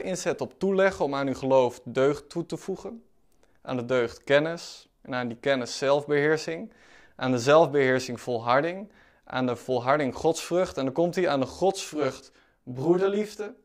inzet op toeleggen om aan uw geloof deugd toe te voegen, aan de deugd kennis, en aan die kennis zelfbeheersing, aan de zelfbeheersing volharding, aan de volharding godsvrucht, en dan komt hij aan de godsvrucht broederliefde,